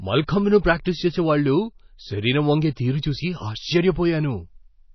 మల్ఖంబ్ను practice చేసేవాళ్ళ శరీరం వంగే తీరు చూసి ఆశ్చర్యపోయాను!